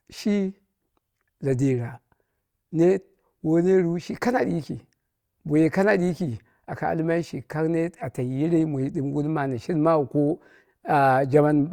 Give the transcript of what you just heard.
shi la pera net woi neru shi kanaɗi yiki boye kanaɗi yiki aka walmai shi kang net o tai yeɗe moi dim wun maana shen mawu ko jaman mɨ